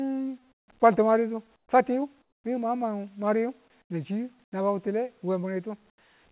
kwaltu mwaritu na chi naba ki̱tule we fatiyu. Yiyu ma mun mwaniyu nan shi naba kitule wemuretu.